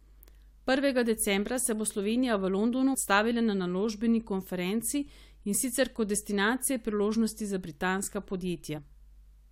Prvega decembra se bo Slovenija v Londonu predstavila na naložbeni konferenci, in sicer kot destinacija priložnosti za britanska podjetja.